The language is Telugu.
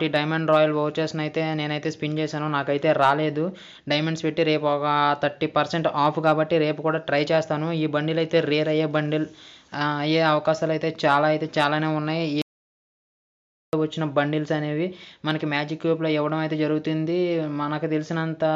డైమండ్ రాయల్ వోచర్స్ని అయితే నేనైతే స్పిన్ చేశాను నాకైతే రాలేదు డైమండ్స్ పెట్టి రేపు ఒక థర్టీ పర్సెంట్ ఆఫ్ కాబట్టి రేపు కూడా ట్రై చేస్తాను ఈ బండిల్ అయితే రేర్ అయ్యే బండిల్ అయ్యే అవకాశాలు అయితే చాలా అయితే చాలానే ఉన్నాయి వచ్చిన బండిల్స్ అనేవి మనకి మ్యాజిక్ క్యూబ్లో ఇవ్వడం అయితే జరుగుతుంది మనకు తెలిసినంత